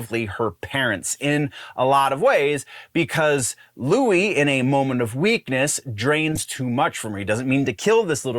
her parents in a lot of ways because louis in a moment of weakness drains too much from her he doesn't mean to kill this little